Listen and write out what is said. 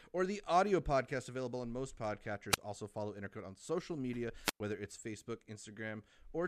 or the audio podcast available on most podcatchers. Also follow Intercut on social media, whether it's Facebook, Instagram, or